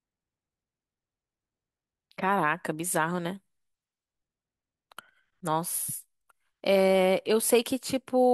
Caraca, bizarro, né? Nossa. É, eu sei que, tipo,